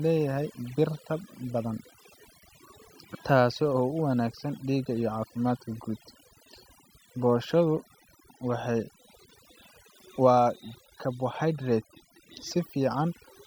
leeyahay bir badan, taasoo u wanaagsan dhiigga iyo caafimaadka guud. bosha duguna waa [s]carbohaydarate si fiican